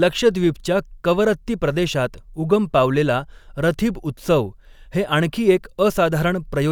लक्षद्वीपच्या कवरत्ती प्रदेशात उगम पावलेला रथीब उत्सव हे आणखी एक असाधारण